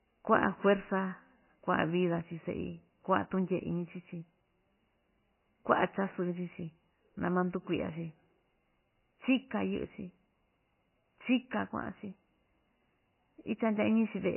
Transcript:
kuaꞌa fuerza kuaꞌa vida chii seꞌi, kuaꞌa tundyee iñi chii‑chi, kuaꞌa chaa sɨɨ chii‑chi na mandukuiꞌya‑chi chika yɨꞌɨ‑chi chika kuaꞌa‑chi ichaꞌandya iñi‑chi